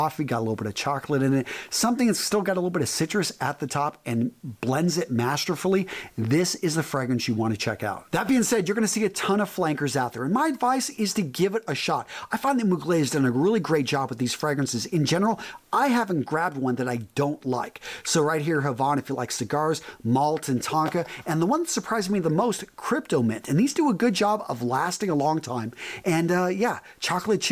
coffee, got a little bit of chocolate in it, something that's still got a little bit of citrus at the top and blends it masterfully, this is the fragrance you want to check out. That being said, you're going to see a ton of flankers out there. And my advice is to give it a shot. I find that Mugler has done a really great job with these fragrances. In general, I haven't grabbed one that I don't like. So right here, Havana, if you like cigars, malt and tonka, and the one that surprised me the most, Kryptomint. And these do a good job of lasting a long time and uh, yeah, chocolate